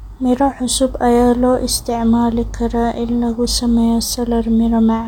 Miro cusub ayaa loo isticmaali karaa in lagu sameeyo salad miro